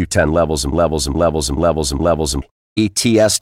CoQ10 levels and B-E-E-T-S